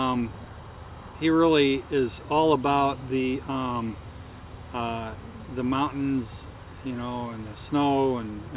um, he really is all about the um, uh, the mountains, you know, and the snow and,